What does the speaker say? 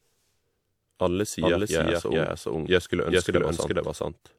Alle sier jeg er så ung, jeg skulle ønske det var sant.